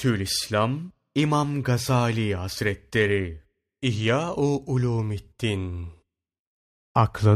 İslam İmam Gazali Hazretleri İhya-u Ulumiddin Aklın